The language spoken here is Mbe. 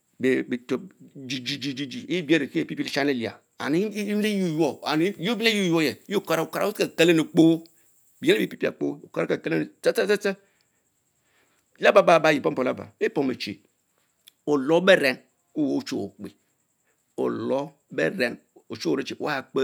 djie djie djie ebie evee kie pie pich lesham elia. and enmeleye yuor ynor and yiemel leye yuor yur ahh eye olkara, akara kelkel ennkpo, benyin. en bee piepiah lepo okara okekel tse tse tse tse, laba-ba-ayie- mpom pom Labs, epomir clie weh ochuше окре out ourberen ochiwen odenie wah